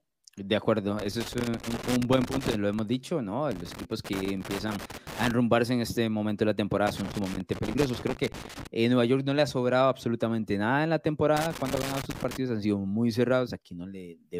De acuerdo, eso es un, buen punto, lo hemos dicho, ¿no? Los equipos que empiezan a enrumbarse en este momento de la temporada son sumamente peligrosos. Creo que en eh, Nueva York no le ha sobrado absolutamente nada en la temporada. Cuando ha ganado sus partidos han sido muy cerrados. Aquí no le